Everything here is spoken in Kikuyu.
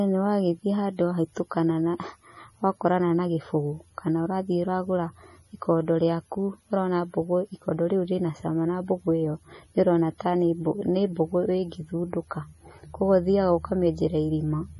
nĩ wagĩthiĩ handũ wahĩtũkana na, wakorana na gĩbũgũ, kana ũrathiĩ ũragũra ikondo rĩaku ũrona mbũgũ ikondo rĩu rĩna cama na mbũgũ ĩyo ũrona ta nĩ mbũgũ ĩngĩthundũka. Koguo ũthiaga ũkamĩenjera irima,